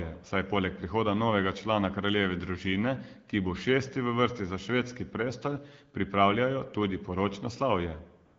saj poleg prihoda novega člana kraljeve družine, ki bo šesti v vrsti za švedski prestol, pripravljajo tudi poročno slavje.